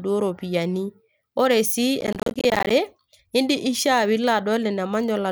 naduo ropiyaiani. Ore si entoki eare, ishaa pilo adol enemanya